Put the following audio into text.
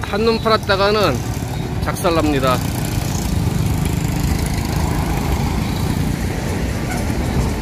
한눈 팔았다가는 작살납니다